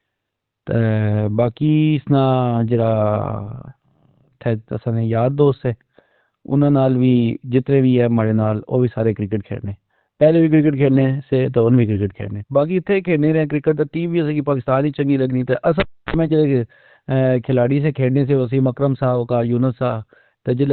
تہ باقی اسنا جیڑا ساڑے یار دوست سے انا نال وی جتنے وی اہہ ماڑے نال او وی کرکٹ کھیڑنے ،پہلے وی کرکٹ کھینے سے تہ ہن وی کرکٹ کھینے ،باقی اتھہ ای کھینے ریا کرکٹ تہ ٹیم وی ساڑے کی پاکستان نی چنگی لگنی تہ اسا ٹئمہچ کھلاڑی سے کھینے سے وسیم اکرم سا، وقار یونس ساتہ اسا جسلہ